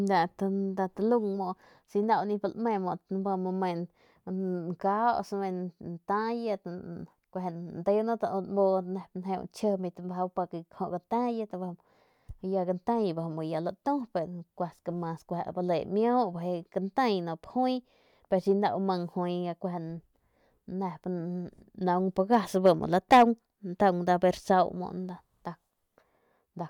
Nda talung ni mu si nda nip lami bi mu lame nkaus me ntayit ndeunat nmudat nep chjijiñbat nep juay gantayat y ya gantai be ya nda ltu kuaskat mas bali miau ntay nop jui pe si nda jui mang naung mu pagas jui mu nda lantaung ever ksau mang nda nda